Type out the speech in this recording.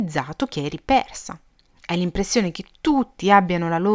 realizzato che eri persa. Hai l'impressione che tutti abbiano la loro